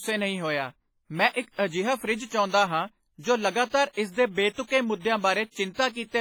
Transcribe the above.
ਗੁੱਸੇ ਨਹੀਂ ਹੋਇਆ। ਮੈਂ ਇੱਕ ਅਜਿਹਾ ਫਰਿੱਜ ਚਾਹੁੰਦਾ ਹਾਂ ਜੋ ਲਗਾਤਾਰ ਇਸ ਦੇ ਬੇਤੁਕੇ ਮੁੱਦਿਆਂ ਬਾਰੇ ਚਿੰਤਾ ਕੀਤੇ